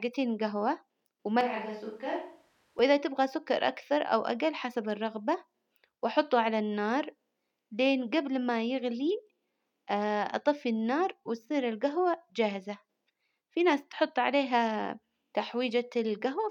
ملعجتين جهوة وملعجة سكر، وإذا تبغى سكر أكثر أو أجل حسب الرغبة، وأحطه على النار لين جبل ما يغلي أطفي النار وتصير الجهوة جاهزة، في ناس تحط عليها تحويجة الجهوة